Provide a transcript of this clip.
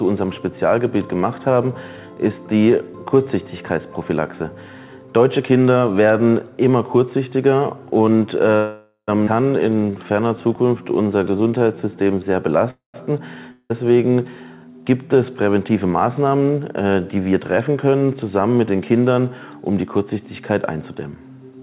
unserem Spezialgebiet gemacht haben, ist die Kurzsichtigkeitsprophylaxe. Deutsche Kinder werden immer kurzsichtiger und ähm, kann in ferner Zukunft unser Gesundheitssystem sehr belasten. Deswegen gibt es präventive Maßnahmen, äh, die wir treffen können, zusammen mit den Kindern, um die Kurzsichtigkeit einzudämmen.